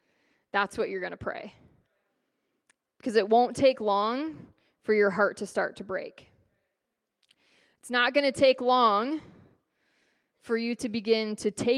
that's what you're going to pray. Because it won't take long for your heart to start to break. It's not going to take long for you to begin to take